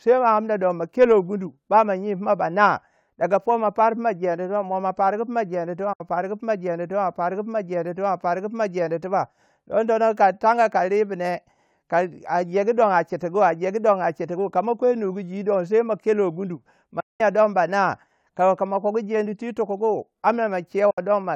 sai ma amna don ma kelo gundu. ma nyiu pima ba nai. daga poi ma pardi pima gendi don mo ma pargu pima gendi tiba mo pargu pima gendi tiba ma pargu pima gendi tiba ma pargu pima gendi tiba don tono ka tangi. ka ribu ne ka a jegu don a chitgu a jegu don a chitgu. ka ma kwei nugu gwui don sai ma kelo gundu. ma nyia don ba nai ko kama kogu gendi twi tukugu. a ma chewei don. ma